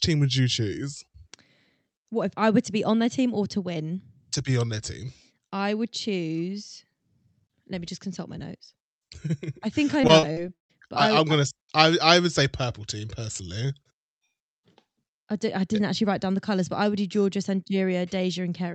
team would you choose? What if I were to be on their team or to win? To be on their team. I would choose. Let me just consult my notes. I think I well, know. But I, I, am gonna. I I would say purple team personally. I, do, I didn't actually write down the colours, but I would do Georgia, Sangeria, Deja, and